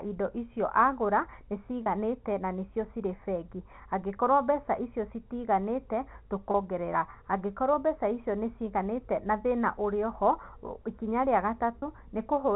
indo icio agũra nĩ ciiganĩte na nĩcio cirĩ bengi. Angĩkorwo mbeca icio citiiganĩte tũkongerera, angĩkorwo mbeca icio nĩ ciiganĩte na thĩna ũrĩ oho ikinya rĩa gatatũ, nĩ